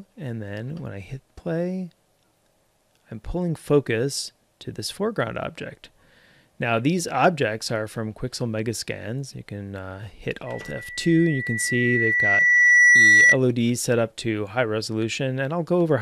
And then when I hit play, I'm pulling focus to this foreground object. Now these objects are from Quixel Megascans. You can uh, hit Alt F2. You can see they've got the LOD set up to high resolution and I'll go over